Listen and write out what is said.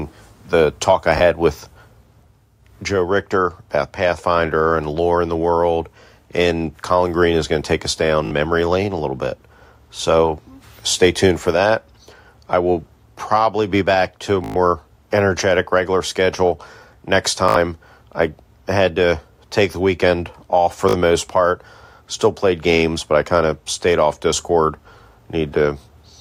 the talk I had with Joe Richter about Pathfinder and lore in the world. And Colin Green is going to take us down memory lane a little bit. So stay tuned for that. I will probably be back to a more energetic regular schedule next time. I had to take the weekend off for most part. Still played games, but I kind of stayed off Discord. Need to